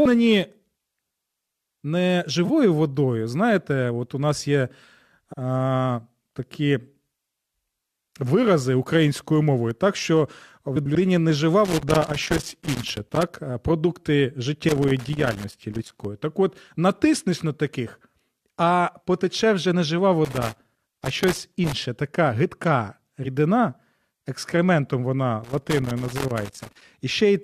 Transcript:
сповнені не живою водою, знаєте, от у нас є а, такі вирази українською мовою, так що в людині не жива вода, а щось інше, так, е, продукти життєвої діяльності людської. Так от натиснеш на таких, а потече вже не жива вода, а щось інше, така гидка рідина. Екскрементом вона латиною називається. І ще й